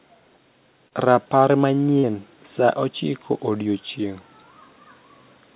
rapar manyien saa ochiko odiechieng